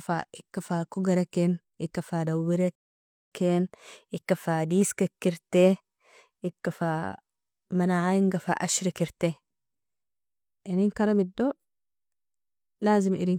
ika fa kogoraken, ika fa daowraken, ika fa diska ekirti, ika fa manainga, fa ashrekirte, inin karamido لازم iren